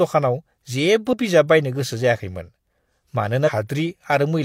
दखानाव जेबो बिजाब बायनो गोसो जायाखैमोन, मानोना हाद्रि आरो